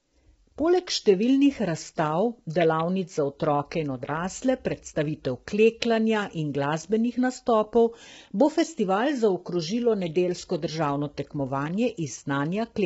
Poleg številnih razstav, delavnic za otroke in odrasle, predstavitev klekljanja in glasbenih nastopov bo festival zaokrožilo nedeljsko državno tekmovanje iz znanja